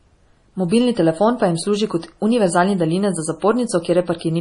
Mobilni telefon pa jim služi kot univerzalni daljinec za zapornico, kjer je parkirni